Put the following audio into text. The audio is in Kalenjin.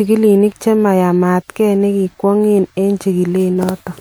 kipchikilinik chemayamatkei nekikwong'en en chikilet noton.